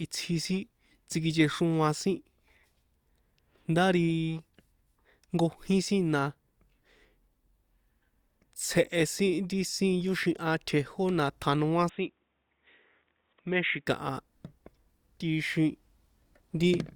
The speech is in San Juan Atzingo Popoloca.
itsji sin tsikjinchexroa sin nda ri jnkojín na tsheh sin ri sin yóxihan tjejó na tjanoa sin mé xi̱kaha tꞌixin ri